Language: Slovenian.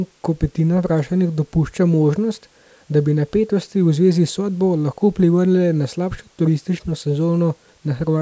ko petina vprašanih dopušča možnost, da bi napetosti v zvezi s sodbo lahko vplivale na slabšo turistično sezono na